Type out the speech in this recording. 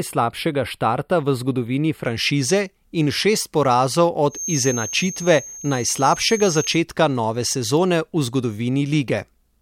najslabšega štarta v zgodovini franšize in šest porazov od izenačitve najslabšega začetka nove sezone v zgodovini lige.